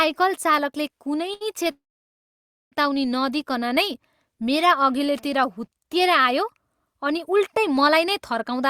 cycle चालकले कुनै चेताउनी नदिइकन नै मेरा अघिल्तिर हुत्तिएर आयो अनि उल्टै मलाई नै थर्काउँदा